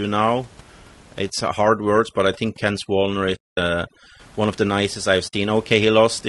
now. It's hard words, but I think Ken Swalner is uh, one of the nicest I've seen. Okay, he lost